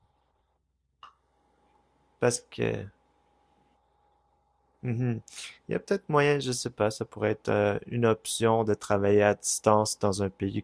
Parce que... Mhm. Il y a peut-être moyen, je sais pas, ça pourrait être euh, une option de travailler à distance dans un pays